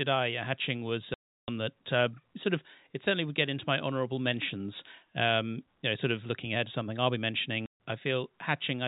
did I. Yeah, Hatching was one that uh, sort of it certainly would get into my honourable mentions. Um, you know, sort of looking ahead to something I'll be mentioning. I feel Hatching I